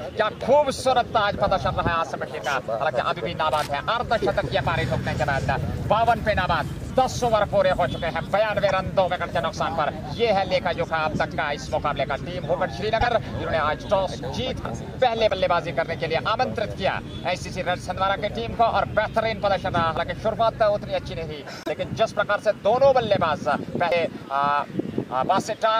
क्या खूबसूरत आज पता चल रहा है आसिम बशीर का हालांकि अभी भी नाबाद है अर्धशतक की पारी ठोकने के बाद बावन पे नाबाद दस ओवर पूरे हो चुके हैं बयानवे रन दो विकेट के नुकसान पर यह है लेखा जोखा अब तक का इस मुकाबले का टीम होकर श्रीनगर जिन्होंने आज टॉस जीत कर पहले बल्लेबाजी करने के लिए आमंत्रित किया आईसीसी रेड सनवारा की टीम को और बेहतरीन प्रदर्शन रहा हालांकि शुरुआत उतनी अच्छी नहीं लेकिन जिस प्रकार से दोनों बल्लेबाज पहले बासेटार